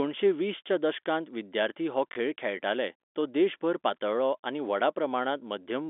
एकुणशे वीस च्या दशकांत विद्यार्थी हो खेळ खेळटाले, तो देशभर पातळ्ळो आनी व्हडा प्रमाणांत